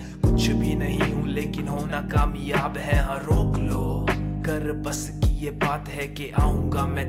कुछ भी नहीं हूँ लेकिन होना कामयाब है हाँ रोक लो कर बस की ये बात है कि आऊंगा मैं